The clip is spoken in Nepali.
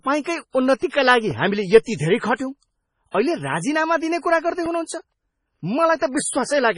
तपाईँकै उन्नतिका लागि हामीले यति धेरै खट्यौँ, अहिले राजिनामा दिने कुरा गर्दै हुनुहुन्छ? मलाई त विश्वासै